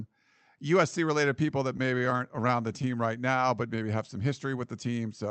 USC related people that maybe aren't around the team right now, but maybe have some history with the team. So